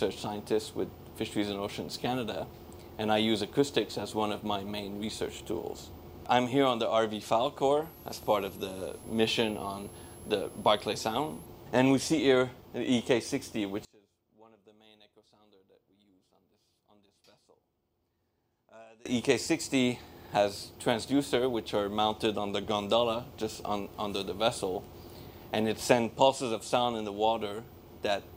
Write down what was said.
scientist with Fisheries and Oceans Canada, and I use acoustics as one of my main research tools. I'm here on the RV Falkor as part of the mission on the Barkley Sound, and we see here the EK60, which is one of the main echo sounder that we use on this, on this vessel. Uh, the EK60 has transducer, which are mounted on the gondola, just on, under the vessel, and it sends pulses of sound in the water that